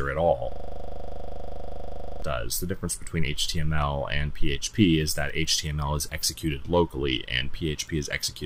at all does. The difference between HTML and PHP is that HTML is executed locally and PHP is executed